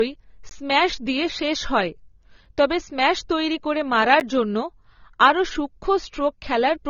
smash দিয়ে শেষ হয়, তবে স্ম্যাশ তৈরী করে মারার জন্য আরও সূক্ষ্ম স্ট্রোক খেলার